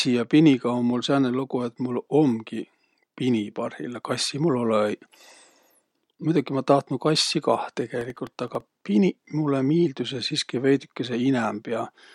ja piniga um mul sääne lugu, et mul omgi pini parhilla. Kassi mul olõ-õiq. Muidoki ma tahtnuq kassi kah tegeligult, aga piniq mullõ miildüseq siski veidükese inämb ja.